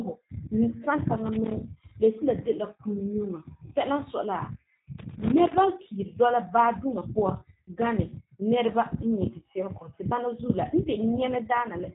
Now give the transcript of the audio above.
hu sankaŋa nɔɔ la yeti la la dɛ'a la kum nyuuŋɔ sɛla n sɔi la nɛreba n kiiri dɔla baa duŋa puan gani nɛreba n nyɛ ti tɛbega ti ba la za'a e nyɛna daana la